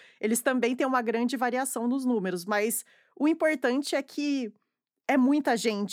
eles também têm uma grande variação nos números. Mas o importante é que é muita gente